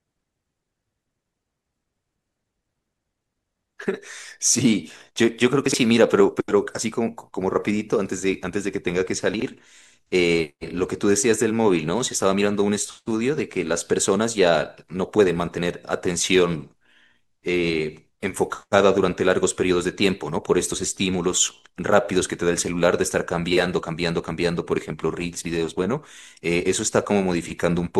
Sí, yo, yo creo que sí, mira, pero, pero así como, como rapidito, antes de, antes de que tenga que salir, eh, lo que tú decías del móvil, ¿no? Se estaba mirando un estudio de que las personas ya no pueden mantener atención eh, enfocada durante largos periodos de tiempo, ¿no? Por estos estímulos rápidos que te da el celular de estar cambiando, cambiando, cambiando, por ejemplo, reels, videos, bueno, eh, eso está como modificando un